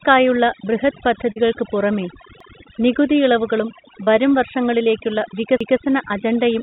ബൃഹദ്പദ്ധതികൾക്ക് പുറമെ, നികുതിയിളവുകളും വരും വർഷങ്ങളിലേക്കുള്ള വികസന അജണ്ടയും